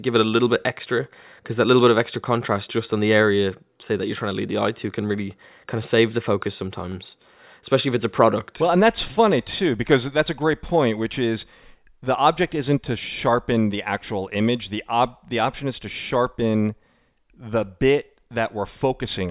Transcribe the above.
give it a little bit extra because that little bit of extra contrast just on the area, say that you're trying to lead the eye to, can really kind of save the focus sometimes, especially if it's a product. Well, and that's funny too because that's a great point, which is the object isn't to sharpen the actual image. The op- the option is to sharpen the bit that we're focusing